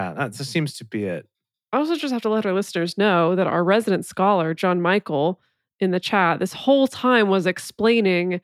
that seems to be it. I also just have to let our listeners know that our resident scholar, John Michael, in the chat this whole time was explaining